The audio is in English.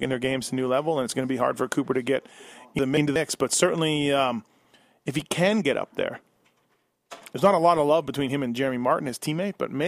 their games to new level, and it's going to be hard for Cooper to get into the mix. But certainly, um, if he can get up there. There's not a lot of love between him and Jeremy Martin, his teammate, but